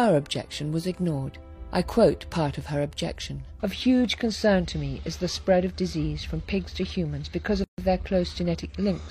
objection was ignored. I quote part of her objection. Of huge concern to me is the spread of disease from pigs to humans because of their close genetic links